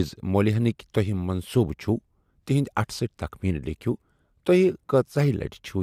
مو٘لۍ ہینٕكۍ توہہہِ منصوُبہٕ چھُ تِہُند اٹھ سٹی تخمینہٕ لیكھِۄ ، توہہہِ كٲژِیاہہہِ لٕٹہِ چھِو